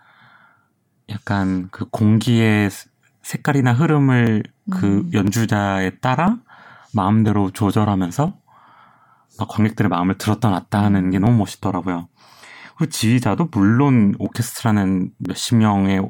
약간 그 공기의 색깔이나 흐름을 그 음. 연주자에 따라 마음대로 조절하면서 막 관객들의 마음을 들었다 놨다 하는 음. 게 너무 멋있더라고요. 그리고 지휘자도 물론 오케스트라는 몇십 명의